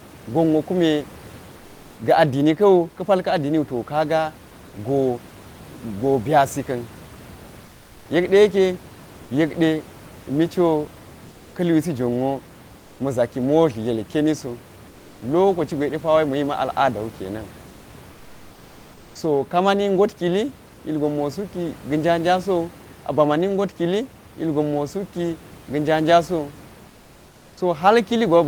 gonwu kunne ga̱ addini ka̱wu, ka̱ pa̱l ka̱ aɗiniwu to ka̱ga̱ go go bya̱sika̱n. yekɗe yekke, yekɗre micho ka̱liusi jonwo ma̱ za̱ki motli yelkeniso, lokocigo gwai depa ma̱ nima̱ ala̱da̱wu kena̱n. So ka̱ ma̱ni got kili, ilgon mo sukki ga ja̱ja̱ sowu, ba̱ ma̱nik got kili ilgon mo sukki ga̱ jajasowu, so har kiligwa wo